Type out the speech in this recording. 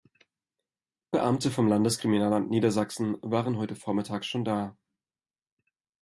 Beamte vom Landeskriminalamt Niedersachsen waren heute Vormittag schon da.